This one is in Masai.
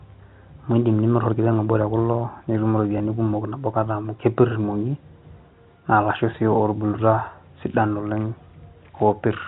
amu indim nimir orkiteng obo te kulo, nitum iropiyiani kumok nabo kata amu kepirr ilmong'i naa ilasho sii otubulutwa sidan oleng opirr